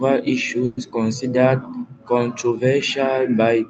issues considered controversial by